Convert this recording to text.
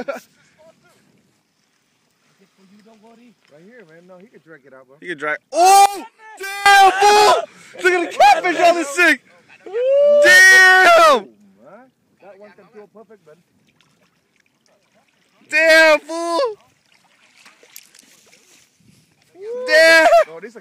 Right here, man. No, he could drag it out, bro. He could drag. Oh, damn, fool! Look at the catfish on the sink. Damn! That one can feel perfect, man. Damn, fool! Damn! Oh, this is a